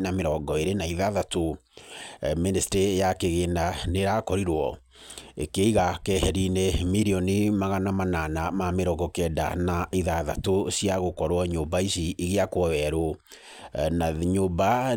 na mĩrongo ĩrĩ na ithathatũ, ministry ya kĩgĩna nĩ ĩrakorirwo ĩkĩiga keheri-inĩ mirioni magana manana ma mĩrongo kenda na ithathatũ, cia gũkorwo nyũmba ici igĩakwo werũ. Na nyũmba